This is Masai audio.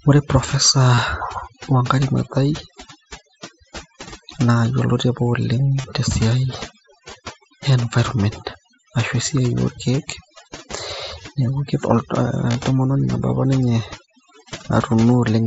Ore professor Wangari Maathai naa yioloti apa oleng' tesiai e environment ashu esiai oo ilkiek. Niaku kido entomononi apa ninye natuuno oleng'